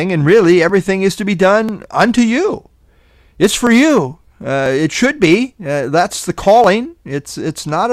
and really everything is to be done unto you. It's for you. Uh, it should be. Uh, that's the calling. It's it's not